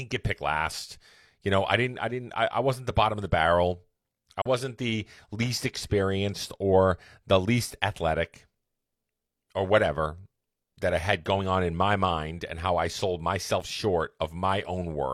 didn't get picked last. You know, I didn't, I didn't, I, I wasn't the bottom of the barrel. I wasn't the least experienced or the least athletic or whatever that I had going on in my mind and how I sold myself short of my own